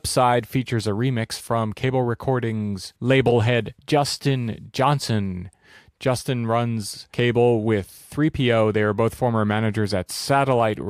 side features a remix from cable recordings label head Justin Johnson. Justin runs cable with 3PO. They are both former managers at Satellite